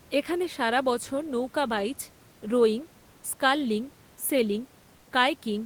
এখানে সারা বছর নৌকা বাইচ, রোয়িং, স্কাললিং, সেলিং, কায়কিং